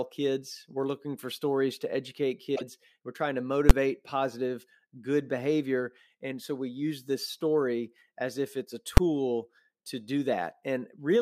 kids. We're looking for stories to educate kids. We're trying to motivate positive, good behavior, and so we use this story as if it's a tool to do that. And really,